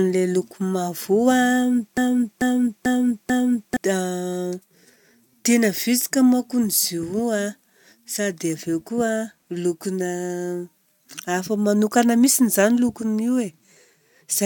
an'ilay loko mavo io a, tiana vitsika manko hono izy io a, sady avy eo koa lokona hafa manokana mintsiny izany lokon'io e. Izay